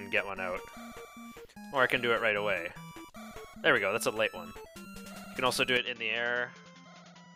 get one out. Or I can do it right away. There we go, that's a late one. You can also do it in the air.